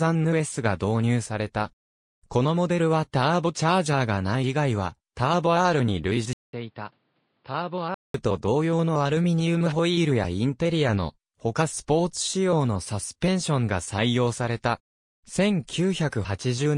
ザンヌ S が導入された。このモデルはターボチャージャーがない以外はターボ R に類似していた。ターボ R と同様のアルミニウムホイールやインテリアの他スポーツ仕様のサスペンションが採用された。1987